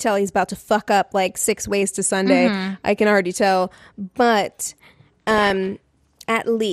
tell he's about to fuck up like six ways to Sunday. Mm-hmm. I can already tell. But um, at